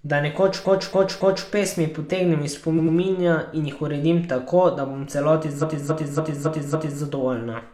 Da nekoč pesmi potegnem iz spomina in jih uredim tako, da bom v celoti zadovoljna.